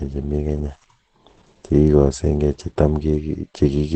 ap kenya chekikaseen